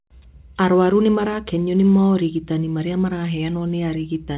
Arwaru nĩmarakenio nĩ morigitani marĩa maraheo nĩ arigitani